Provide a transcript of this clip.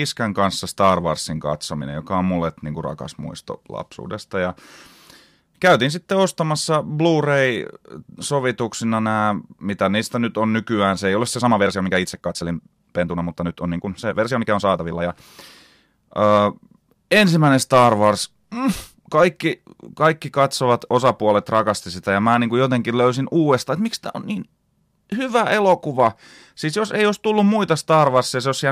iskän kanssa Star Warsin katsominen, joka on mulle niin kuin rakas muisto lapsuudesta. Ja käytiin sitten ostamassa Blu-ray-sovituksina nämä, mitä niistä nyt on nykyään. Se ei ole se sama versio, minkä itse katselin pentuna, mutta nyt on niin kuin se versio, mikä on saatavilla. Ja, ö, ensimmäinen Star Wars, mm, kaikki, kaikki katsovat osapuolet rakasti sitä ja mä niin kuin jotenkin löysin uudestaan, että miksi tämä on niin hyvä elokuva. Siis jos ei olisi tullut muita Star ja se olisi